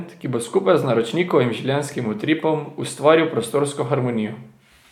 ki bo skupaj z naročnikovim življenjskim utripom ustvaril prostorsko harmonijo.